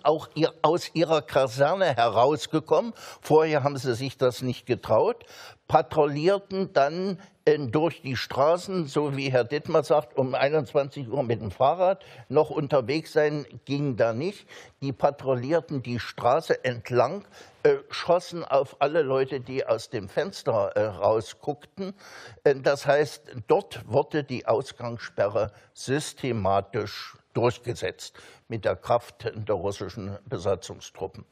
auch ihr, aus ihrer Kaserne herausgekommen. Vorher haben sie sich das nicht getraut. Patrouillierten dann äh, durch die Straßen, so wie Herr Dittmar sagt, um 21 Uhr mit dem Fahrrad. Noch unterwegs sein ging da nicht. Die patrouillierten die Straße entlang äh, schossen auf alle Leute, die aus dem Fenster äh, rausguckten. Äh, das heißt, dort wurde die Ausgangssperre systematisch durchgesetzt mit der Kraft der russischen Besatzungstruppen.